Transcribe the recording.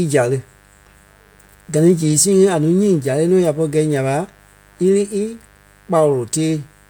zale. Gɛ ni zîi sii ŋí a nuu nyiŋ zale nɔ ya pɔri gɛi nya ɓa, í lí í kpawolo tée,